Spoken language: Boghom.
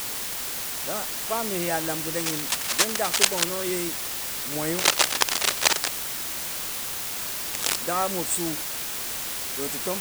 dong pang mi yar lam ghda nyim; don tak ta ɓongnongyei